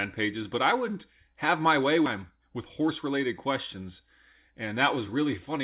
event pages, but I would have my way with time with horse related questions. And that was really funny